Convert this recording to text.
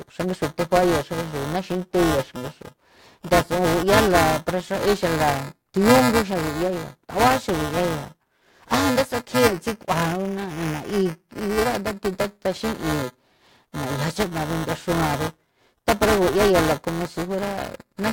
xran nge xro nthejuaya xran ge xro naxinthe'ia xran ge xro ntha suju yala para xree xan la thi ungu xra guya ya thagua xiguya ya a ntha sakjia tcha runtha xrua si kuaja naia na ntha taxin'i nja ya cha runthaxrua aro tha para gu'ia yala como si fuera na